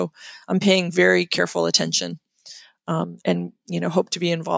I'm paying very careful attention, um, and you know hope to be involved